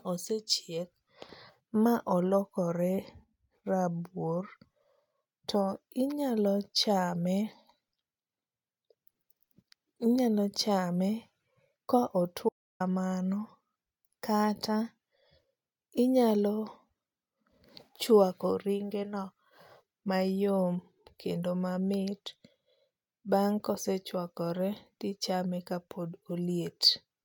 osechiek ma olokore rabuor to inyalo chame inyalo chame ka otuo kamano kata inyalo chuako ringeno mayom kendo mamit bang' kosechuakore to ichame kapod oliet.